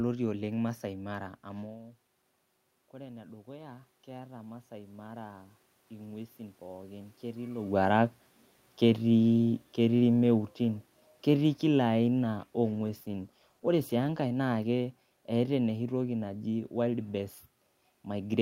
ole'ng' Masai Mara amu kore ene dukuya, keeta Masai Mara ng'uesi pookin, ketii ilowuarak, ketii irmeutin, ketii kila aina o ng'uesi. Ore si enkae naake eta enoshi toki naji wild beast